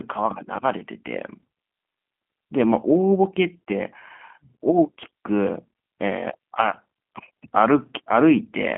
い川が流れてて、で、まあ、大ボケって大きく、えーあ、歩き、歩いて